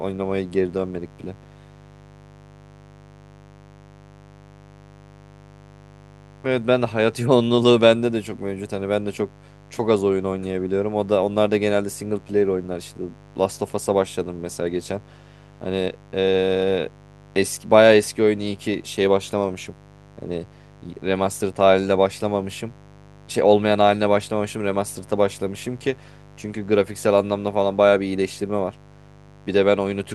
oynamaya geri dönmedik bile. Evet ben de hayat yoğunluğu bende de çok mevcut. Hani ben de çok çok az oyun oynayabiliyorum. O da onlar da genelde single player oyunlar işte Last of Us'a başladım mesela geçen. Hani eee, eski bayağı eski oyun iyi ki şeye başlamamışım. Hani remastered haline başlamamışım. Şey olmayan haline başlamamışım. Remastered'a başlamışım ki çünkü grafiksel anlamda falan bayağı bir iyileştirme var. Bir de ben oyunu